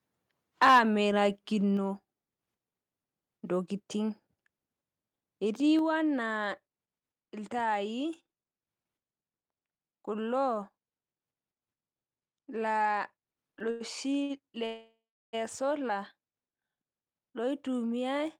amirakino ntokitin , etiu anaa iltai kulo iloshi lesolar loitumiay